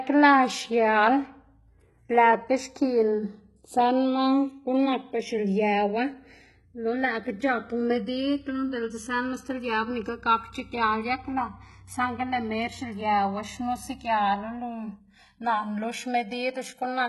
yagla xial lëꞌkga xkiꞌn zënma guꞌn nakba xiliëwa lo lëꞌkga c̲h̲apu medid lo diꞌltse zënma sti liëw nikl gakche gial yagla saꞌngl lëꞌ mer xiliëwa xnuse gialu lu nanlu xmedidu xkuꞌn